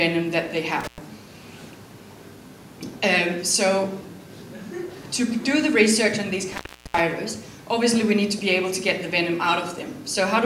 venom that they have. Um, so to do the research on these kind spiders, obviously we need to be able to get the venom out of them. So how do